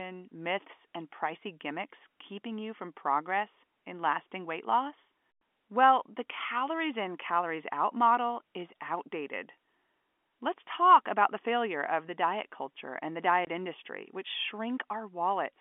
myths, and pricey gimmicks keeping you from progress in lasting weight loss? Well, the calories in, calories out model is outdated. Let's talk about the failure of the diet culture and the diet industry, which shrink our wallets